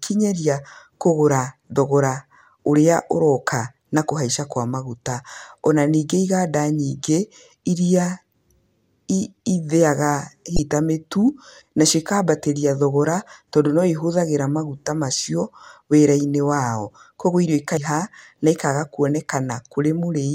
itirĩkinyĩria kũgũra thogora ũrĩa ũroka na kũhaica kwa maguta. Ona ningĩ iganda nyingĩ, iria ithĩaga hihi ta mĩtu, nacio ikambatĩria thogora tondũ noihũthagĩra maguta macio wĩra-inĩ wao. Koguo irio ikanyiiha na ikaga kuonekana kũrĩ mũrĩi